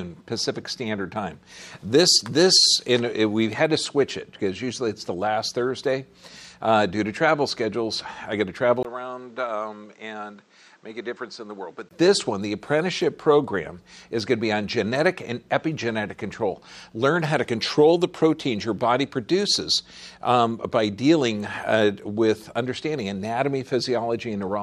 Pacific Standard Time. This, this, and we had to switch it because usually it's the last Thursday uh, due to travel schedules. I got to travel around um, and make a difference in the world. But this one, the apprenticeship program, is going to be on genetic and epigenetic control. Learn how to control the proteins your body produces um, by dealing uh, with understanding anatomy, physiology, and